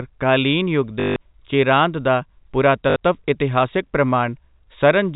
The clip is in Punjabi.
ਕਾਲੀਨ ਯੁੱਗ ਚਿਰਾਂਦ ਦਾ ਪੁਰਾਤੱਤਵ ਇਤਿਹਾਸਿਕ ਪ੍ਰਮਾਣ ਸਰਨ